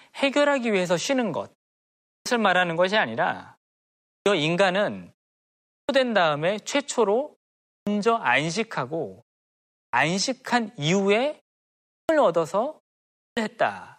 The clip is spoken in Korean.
해결하기 위해서 쉬는 것, 그것을 말하는 것이 아니라 오히려 인간은 피조된 다음에 최초로 먼저 안식하고 안식한 이후에 힘을 얻어서 했다라고